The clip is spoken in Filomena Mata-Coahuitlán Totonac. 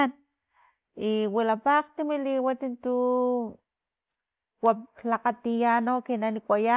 i wilapa akgtimi liwat tu lakgatiya no ekinan waya